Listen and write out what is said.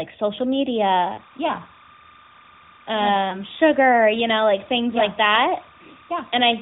like social media yeah um yeah. sugar you know like things yeah. like that yeah and i